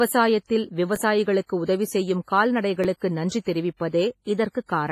விவசாயத்தில் விவசாயிகளுக்கு உதவி செய்யும் கால்நடைகளுக்கு நன்றி தெரிவிப்பதே இதற்குக்